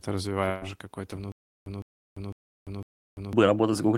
развивали уже какой-то внутренний. бы работать с